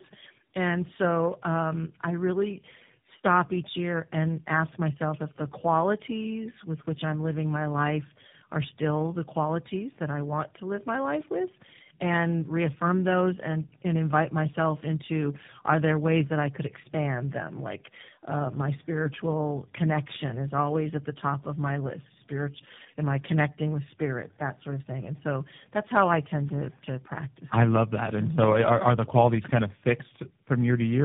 And so um, I really stop each year and ask myself if the qualities with which I'm living my life are still the qualities that I want to live my life with and reaffirm those and, and invite myself into are there ways that I could expand them? Like uh, my spiritual connection is always at the top of my list. Spirit, am I connecting with spirit? That sort of thing. And so that's how I tend to, to practice. I love that. And mm-hmm. so are, are the qualities kind of fixed from year to year